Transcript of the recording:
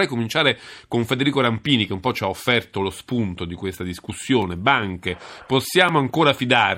cominciare con Federico Rampini che un po' ci ha offerto lo spunto di questa discussione. Banche, possiamo ancora fidarci?